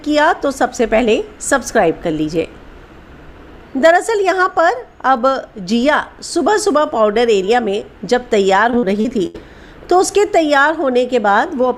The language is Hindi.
किया तो सबसे पहले सब्सक्राइब कर लीजिए दरअसल यहाँ पर अब जिया सुबह सुबह पाउडर एरिया में जब तैयार हो रही थी तो उसके तैयार होने के बाद वो